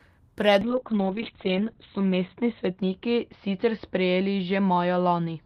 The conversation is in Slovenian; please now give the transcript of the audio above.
Predlog novih cen so mestni svetniki sicer sprejeli že maja lani.